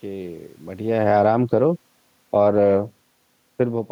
बढ़िया है आराम करो और अ, फिर भोपाल